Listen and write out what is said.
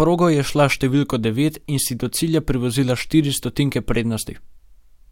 progo je šla s številko devet in si do cilja privozila štiri stotinke prednosti.